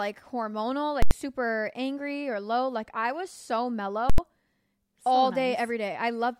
like hormonal, like super angry or low. Like I was so mellow so all nice. day every day. I loved